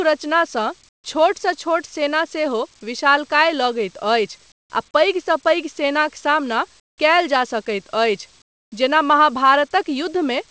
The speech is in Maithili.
रचनासँ छोटसँ छोट सेना सेहो विशालकाय लगैत अछि आ पैघसँ पैघ सेनाक सामना कयल जा सकैत अछि जेना महाभारतक युद्धमे